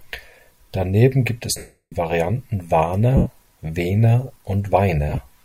Daneben gibt es Varianten "Wahner", "Wehner" und "Weiner".